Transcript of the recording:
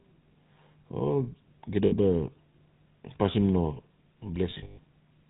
o xida ba pasin no blessing